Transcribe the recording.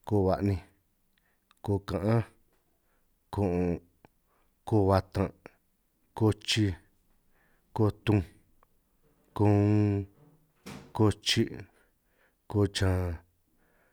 ko ba'ninj, ko kaanj, ko un'un', ko huatan', ko chij, ko tunj, ko uun, ko chi', ko chan,